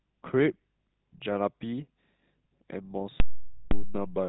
Crepe Jalebi and Monsunabe